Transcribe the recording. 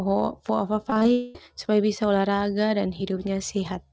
foa fafaik supaya bisa olahraga dan hidupnya sehat.